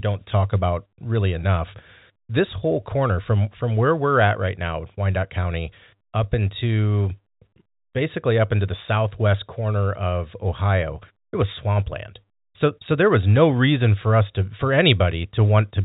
don't talk about really enough. This whole corner from from where we're at right now, Wyandot County, up into basically up into the southwest corner of Ohio, it was swampland. So so there was no reason for us to for anybody to want to